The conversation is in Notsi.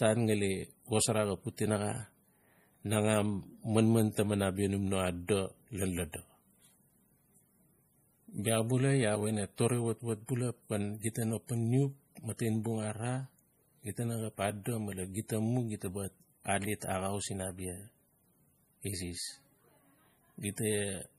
san ngali xosara xa pu tinaxa. nangam manman taman numno adodo, lan lado. Bia bula iaa we na tore watwat bila pan xida no pananiu, matenbung arara gita na xap adodo malen gita mu gita ba alet axau sin abia eses. Gita